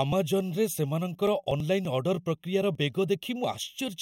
ଆମାଜନ୍‌ରେ ସେମାନଙ୍କର online order ପ୍ରକ୍ରିୟାର ବେଗ ଦେଖି ମୁଁ ଆଶ୍ଚର୍ଯ୍ୟ।